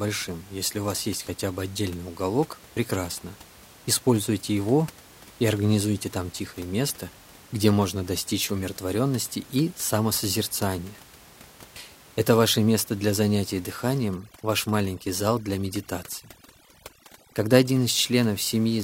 большим. Если у вас есть хотя бы отдельный уголок, прекрасно. Используйте его и организуйте там тихое место, где можно достичь умиротворенности и самосозерцания. Это ваше место для занятий дыханием, ваш маленький зал для медитации. Когда один из членов семьи